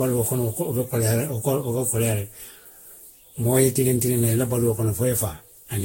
baluo kuo wo kono be koleyaa la le. Moo ye tiliŋ tiliŋ na i la baluo kono fo i ye faa, hani